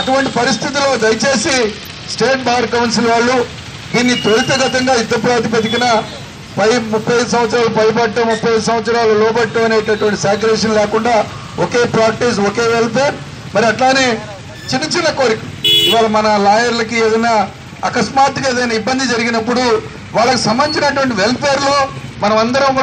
అటువంటి పరిస్థితుల్లో దయచేసి స్టేట్ బార్ కౌన్సిల్ వాళ్ళు దీన్ని త్వరితగతంగా యుద్ధ ప్రాతిపదికన పై ముప్పై సంవత్సరాలు పైబట్టం ముప్పై సంవత్సరాలు లోబట్టం అనేటటువంటి సాక్యులేషన్ లేకుండా ఒకే ప్రాక్టీస్ ఒకే వెళ్తే మరి అట్లానే చిన్న చిన్న కోరిక ఇవాళ మన లాయర్లకి ఏదైనా అకస్మాత్తుగా ఏదైనా ఇబ్బంది జరిగినప్పుడు వాళ్ళకి సంబంధించినటువంటి వెల్ఫేర్లో మనం అందరం